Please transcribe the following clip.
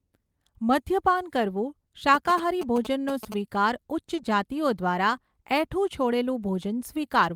મદ્યપાન કરવું શાકાહારી ભોજનનો સ્વીકાર ઉચ્ચ જાતિઓ દ્વારા એઠું છોડેલું ભોજન સ્વીકારવું.